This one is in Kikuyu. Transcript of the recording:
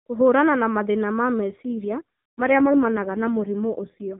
kũhũrana na mathĩna ma meciria marĩa moimanaga na mũrimũ ũcio.